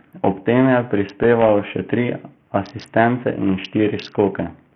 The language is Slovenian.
Ob tem je prispeval še tri asistence in štiri skoke.